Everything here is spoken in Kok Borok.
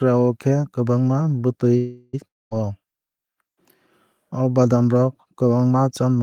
o khe kwbangma bwtwui tongo. O badam rok kwbangma chamung